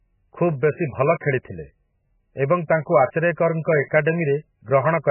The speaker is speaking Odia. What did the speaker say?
ଖୁବ୍ ବେଶୀ ଭଲ ଖେଳିଥିଲେ ଏବଂ ତାଙ୍କୁ ଆଚରେକର୍‌ଙ୍କ ଏକାଡେମୀରେ ଗ୍ରହଣ